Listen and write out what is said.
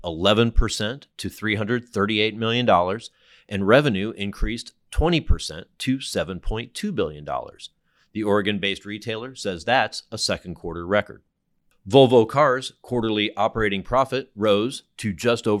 11% to $338 million, and revenue increased 20% to $7.2 billion. The Oregon based retailer says that's a second quarter record. Volvo Cars' quarterly operating profit rose to just